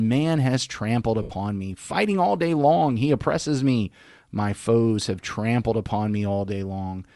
man has trampled upon me. Fighting all day long, he oppresses me. My foes have trampled upon me all day long